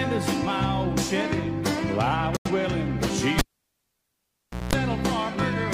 She settled for a burger